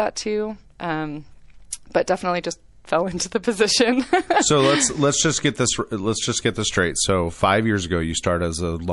that too. Um, but definitely just fell into the position. so let's let's just get this let's just get this straight. So five years ago, you started as a loan